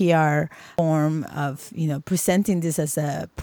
PR form of you know presenting this as a